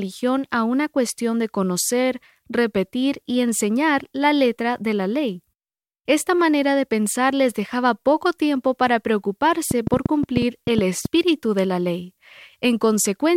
religión a una cuestión de conocer, repetir y enseñar la letra de la ley. Esta manera de pensar les dejaba poco tiempo para preocuparse por cumplir el espíritu de la ley. En consecuencia,